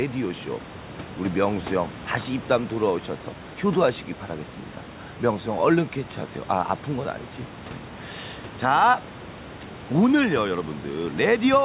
라디오쇼. 우리 명수형 다시 입담 돌아오셔서 효도하시기 바라겠습니다. 명수형 얼른 캐치하세요. 아, 아픈 건 아니지. 네. 자, 오늘요, 여러분들. 라디오